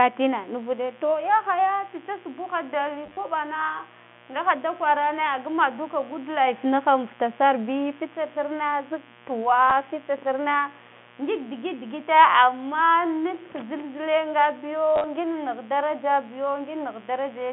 ngatina nuvude to yahaya tsitsa sbua da li koɓana ngaha da kwarane a syu maduka good life niha anfuta sarb fitsa thirna zik tuwa fitsa thirna ngig digid digit amma nith kik zin zile ngabi yo ngin nigh daraja biyo ngin nigha daraja ya